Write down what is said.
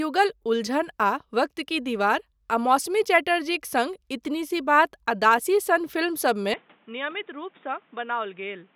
युगल 'उलझन' आ 'वक्त की दीवार' आ मौसमी चटर्जीक सङ्ग 'इतनी सी बात' आ 'दासी' सन फिल्मसबमे नियमित रूपसँ बनाओल गेल।